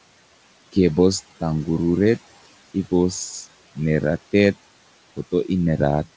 Kebos tongururet iboos neratet koto ineraat